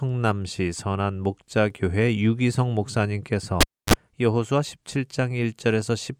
성남시 선한 목자교회 유기성 목사님께서 여호수아 17장 1절에서